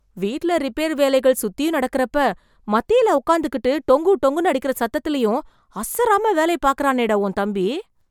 வீட்ல ரிப்பேர் வேலைகள் சுத்தியும் நடக்கறப்ப, மத்தியில உக்காந்துகிட்டு, டொங்கு டொங்குன்னு அடிக்கற சத்தத்துலயும், அசராம வேலைய பாக்கறானேடா உன் தம்பி...